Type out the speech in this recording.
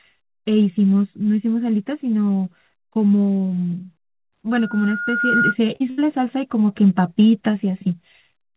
e hicimos, no hicimos alitas, sino como, bueno, como una especie, se hizo la salsa y como que en papitas y así.